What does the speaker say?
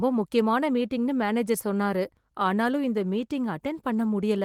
முக்கியமான மீட்டிங்னு மேனேஜர் சொன்னாரு ஆனாலும் இந்த மீட்டிங் அட்டென்ட் பண்ண முடியல